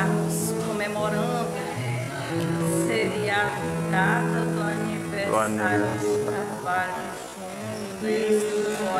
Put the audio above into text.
estarmos seria a data do aniversário do trabalho junto, né, desde o